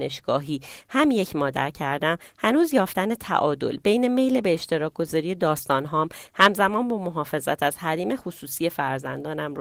دانشگاهی هم یک مادر کردم هنوز یافتن تعادل بین میل به اشتراک گذاری داستانهام همزمان با محافظت از حریم خصوصی فرزندانم رو